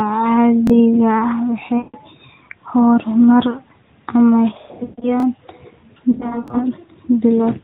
caadiga ah way horumaraan ama xalliyaan dhowr bilood.